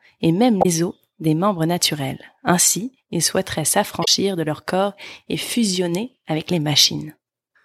et même les os des membres naturels. Ainsi, ils souhaiteraient s'affranchir de leur corps et fusionner avec les machines.